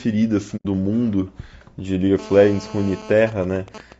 preferida, assim, do mundo de League of Legends, Runeterra, né?